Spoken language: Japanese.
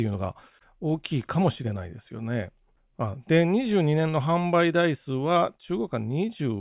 いうのが大きいかもしれないですよね。あで、22年の販売台数は、中国が26